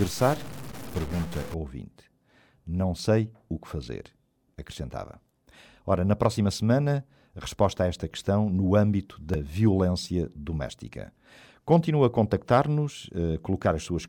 regressar? Pergunta a ouvinte. Não sei o que fazer, acrescentava. Ora, na próxima semana, resposta a esta questão no âmbito da violência doméstica. Continua a contactar-nos, eh, colocar as suas